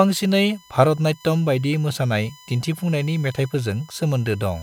गोबांसिनै भरतनाट्यम बायदि मोसानाय दिन्थिफुंनायनि मेथायफोरजों सोमोनदो दं।